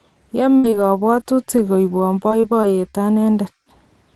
yemei kabwotutik koibwon boiboiyo anendet